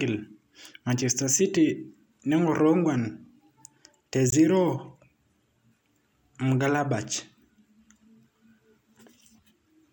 omagil:Manchester city 4-0 M'gladbach